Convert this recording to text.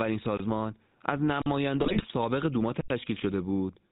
اولین سازمان از های سابق دوما تشکیل شده بود